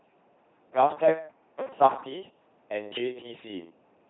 Govtech Safti and J T C